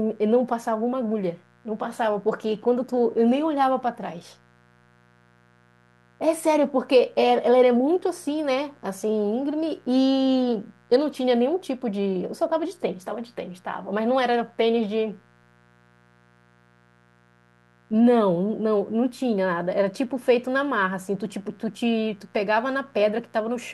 eu não passava uma agulha. Não passava, porque quando tu. Eu nem olhava pra trás. É sério, porque é- ela era muito assim, né? Assim, íngreme, e eu não tinha nenhum tipo de. Eu só tava de tênis, tava de tênis, tava. Mas não era tênis de. Não, não, não tinha nada. Era tipo feito na marra, assim. Tu, tipo, tu, te, tu pegava na pedra que tava no